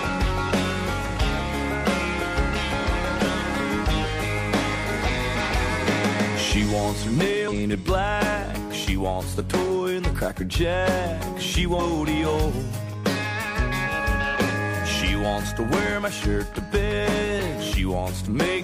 wants her nails painted black She wants the toy and the cracker jack She wants rodeo She wants to wear my shirt to bed she wants to make